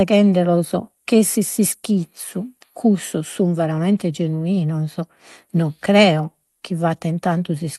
seghendelos ch'essit s'ischizzu, cussos sun veramente genuinos non creo chi fatten tantu